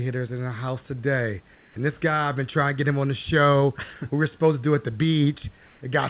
hitters in the house today. And this guy, I've been trying to get him on the show. we were supposed to do it at the beach. It got